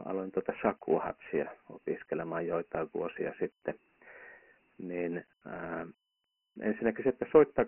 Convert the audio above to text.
aloin tuota shakuhatsia opiskelemaan joitain vuosia sitten, niin ää, ensinnäkin se, että soittaako